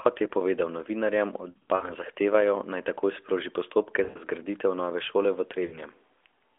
Kot je povedal novinarjem, od župana zahtevajo, naj takoj sproži postopke zgraditev nove šole v Trebnjem.